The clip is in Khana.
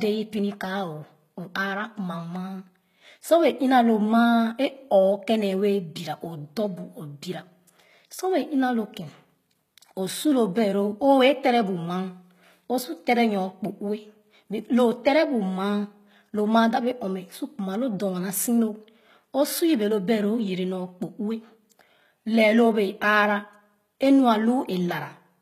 dee i pini kaa o o aara kuma maa sor wɛɛ ina lo maa e ɔɔ ken nee wɛɛ bira o dorbu o bira sor wɛɛ ina loo ken o su lo beloo o wɛɛ dɛrɛ bu maa o su tɛrɛ nyo kpo ue be loo tɛrɛ bu maa lo maa da kje ɔmẹ kuma lo dorna si loo o su yebe lo beloo yere nyo kpo ue lɛh loo bee aara e nda lu adala